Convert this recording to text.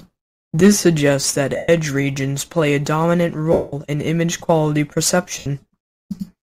This suggests that edge regions play a dominant role in image quality perception.